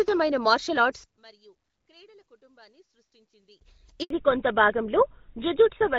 విస్తృతమైన martial arts మరియు క్రీడల కుటుంబాన్ని సృష్టించింది, ఇది కొంత భాగంలో జుజుట్సు